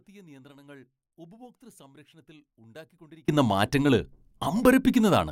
നിയന്ത്രണങ്ങൾ ഉപഭോക്തൃ സംരക്ഷണത്തിൽ ഉണ്ടാക്കിക്കൊണ്ടിരിക്കുന്ന മാറ്റങ്ങള് അമ്പരപ്പിക്കുന്നതാണ്.